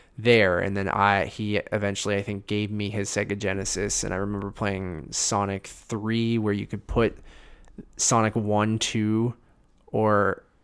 there and then I he eventually I think gave me his Sega Genesis and I remember playing Sonic 3 where you could put Sonic 1 2 or